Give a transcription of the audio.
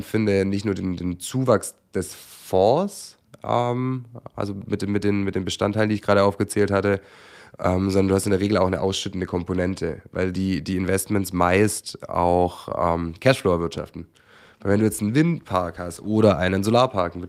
finde, nicht nur den, den Zuwachs des Fonds, ähm, also mit, mit, den, mit den Bestandteilen, die ich gerade aufgezählt hatte, ähm, sondern du hast in der Regel auch eine ausschüttende Komponente, weil die, die Investments meist auch ähm, Cashflow erwirtschaften. Weil wenn du jetzt einen Windpark hast oder einen Solarpark, wird